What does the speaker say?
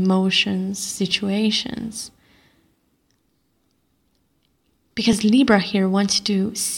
emotions, situations. Because Libra here wants to see